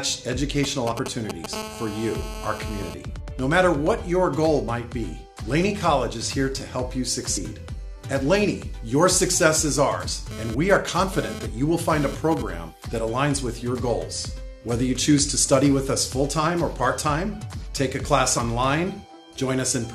educational opportunities for you, our community. No matter what your goal might be, Laney College is here to help you succeed. At Laney, your success is ours, and we are confident that you will find a program that aligns with your goals. Whether you choose to study with us full time or part time, take a class online, join us in